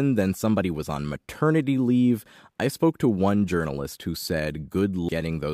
then somebody was on maternity leave. I spoke to one journalist who said, Good luck getting those